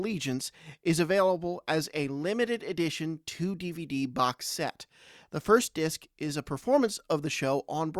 Allegiance, is available as a limited edition 2 DVD box set. The first disc is a performance of the show on